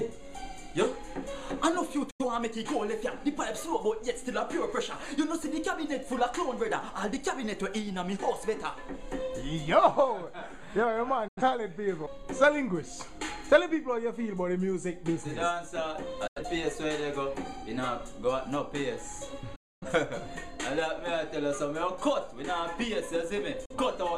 eh, yo. I know few to want make it go left yeah. The pipes slow but yet still a pure pressure. You know see the cabinet full of clown brother. All the cabinet to in me house better. Yo, yo, your man, solid people. Salinguish. Tell the people how you feel about the music business. The dancer at pace where they go, you know, go at no pace. and that me I tell you something, we cut, we not pace, you see me? Cut out